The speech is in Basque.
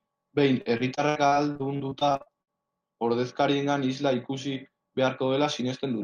Behin herritarrak ahaldunduta, ordezkariengan isla ikusi beharko dela sinesten